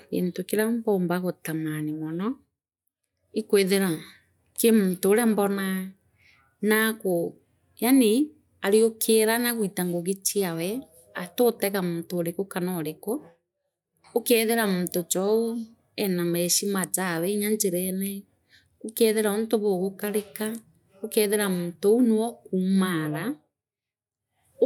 gintu kiria mpumba gutamani mono ikwithira kii munthiria mbonaa naagu yaani ariukira naagwita ngugi chiawe atutega muntu uriku kanooriku ukethira muntu jou eena meshima jawe nya njirene ukethira untu bugukarika ukeethirwa muntu uu nwee okumaara